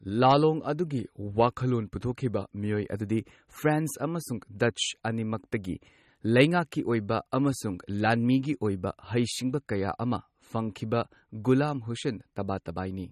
ꯂꯥꯂꯣꯡ ꯑꯗꯨꯒꯤ ꯋꯥꯈꯜꯂꯣꯟ ꯄꯨꯊꯣꯛꯈꯤꯕ ꯃꯤꯑꯣꯏ ꯑꯗꯨꯗꯤ ꯐ꯭ꯔꯦꯟꯁ ꯑꯃꯁꯨꯡ ꯗꯠꯆ ꯑꯅꯤꯃꯛꯇꯒꯤ ꯂꯩꯉꯥꯛꯀꯤ ꯑꯣꯏꯕ ꯑꯃꯁꯨꯡ ꯂꯥꯟꯃꯤꯒꯤ ꯑꯣꯏꯕ ꯍꯩꯁꯤꯡꯕ ꯀꯌꯥ ꯑꯃ ꯐꯪꯈꯤꯕ ꯒꯨꯂꯥꯝ ꯍꯨꯁꯦꯟ ꯇꯕꯥꯇꯕꯥꯏꯅꯤ꯫